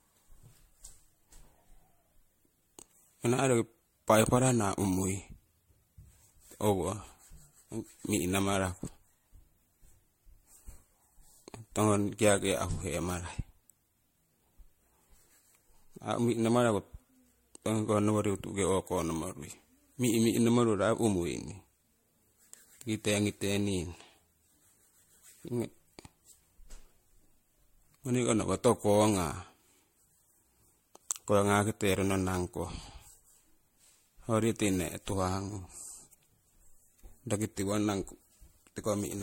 ngoni aii roki paipalana umuii owo mihnamaraku, kiakia huhemarai, mi'namaraku ongi koh noworii mihmihnomoruro umui tikite ongite nino ngonikono owokoto konga, kongakite ronnanangkoh hoyori tinee tuhahngung roki tiwoninang tiko